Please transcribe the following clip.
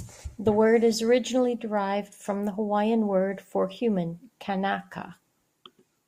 The word is originally derived from the Hawaiian word for human, "kanaka".